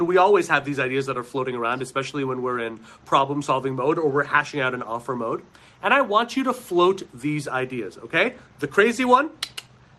we always have these ideas that are floating around, especially when we're in problem solving mode or we're hashing out an offer mode. And I want you to float these ideas, okay? The crazy one,